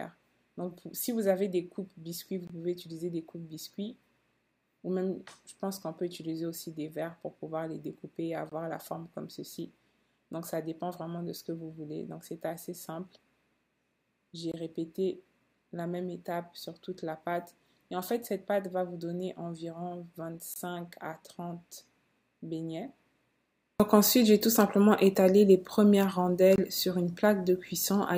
Donc, si vous avez des coupes biscuits, vous pouvez utiliser des coupes biscuits. Ou même, je pense qu'on peut utiliser aussi des verres pour pouvoir les découper et avoir la forme comme ceci. Donc, ça dépend vraiment de ce que vous voulez. Donc, c'est assez simple. J'ai répété la même étape sur toute la pâte. Et en fait, cette pâte va vous donner environ 25 à 30 beignets. Donc ensuite, j'ai tout simplement étalé les premières rondelles sur une plaque de cuisson